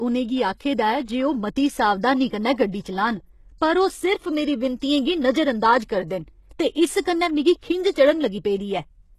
उ'नेंगी आखे दा ऐ जे ओह् मती सावधानी कन्नै गड्डी चलान, पर ओह् सिर्फ मेरी विनतियें गी नजरअंदाज करदे न, ते इस कन्नै मिगी खिंझ चढ़न लगी पेदी ऐ।